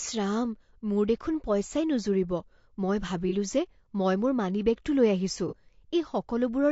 ৰাম! মোৰ দেখোন পইচাই নুজুৰিব, মই ভাবিলো যে মই মোৰ মানিবেগটো লৈ আহিছোঁ। এই সকলোবোৰৰ